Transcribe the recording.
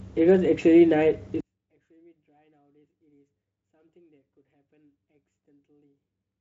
actually night it's extremely dry nowadays it is something that could happened accidentally